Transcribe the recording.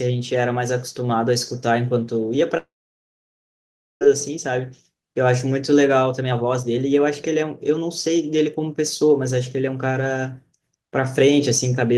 a gente era mais acostumado a escutar enquanto ia pra assim, sabe? Eu acho muito legal também a voz dele, e eu acho que ele é um, eu não sei dele como pessoa, mas acho que ele é um cara pra frente, assim, cabeça,